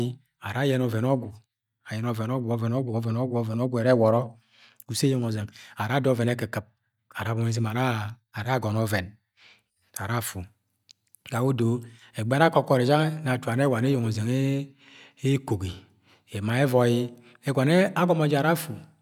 abi, ayẹnẹ ọven ọgwu, ovẹn ọgwu, ọvẹn ọgwu ẹrẹ ẹwọrọ ga uso eyeng ozeng. Ara ada ọvẹn ekɨkɨp ara abọni izɨm agọnọ ọvẹn ara afu. Ga yẹ odo ẹgbe ara akọ ko̱ri jẹ gangẹ nọ atun arẹ wa ne eyeng ọzẹng ẹkogi Ẹgọnọ e agọmọ jẹ ara afu,